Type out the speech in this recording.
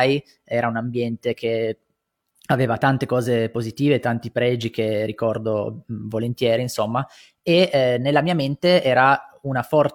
era un ambiente che aveva tante cose positive, tanti pregi che ricordo mm, volentieri, insomma, e eh, nella mia mente forte,